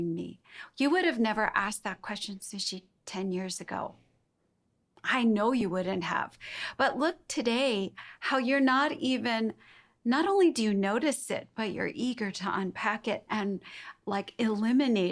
me? You would have never asked that question, Sushi, 10 years ago. I know you wouldn't have. But look today how you're not even, not only do you notice it, but you're eager to unpack it and like eliminate